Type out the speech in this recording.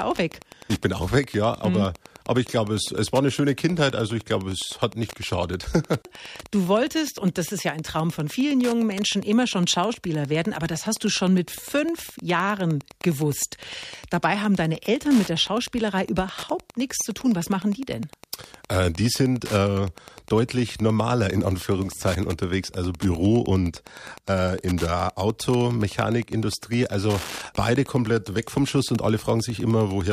auch weg. Ich bin auch weg, ja, mhm. aber. Mhm. Aber ich glaube, es, es war eine schöne Kindheit, also ich glaube, es hat nicht geschadet. du wolltest, und das ist ja ein Traum von vielen jungen Menschen, immer schon Schauspieler werden, aber das hast du schon mit fünf Jahren gewusst. Dabei haben deine Eltern mit der Schauspielerei überhaupt nichts zu tun. Was machen die denn? Äh, die sind äh, deutlich normaler in Anführungszeichen unterwegs, also Büro und äh, in der Automechanikindustrie. Also beide komplett weg vom Schuss und alle fragen sich immer, woher